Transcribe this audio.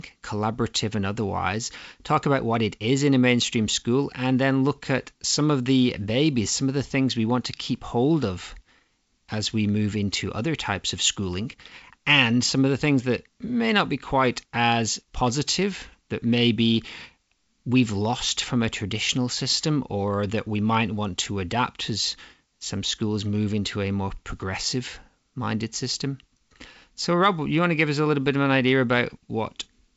collaborative and otherwise, talk about what it is in a mainstream school, and then look at some of the babies, some of the things we want to keep hold of as we move into other types of schooling, and some of the things that may not be quite as positive, that maybe we've lost from a traditional system or that we might want to adapt as some schools move into a more progressive minded system. So, Rob, you want to give us a little bit of an idea about what